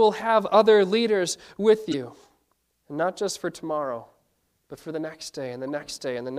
will have other leaders with you. And not just for tomorrow, but for the next day and the next day and the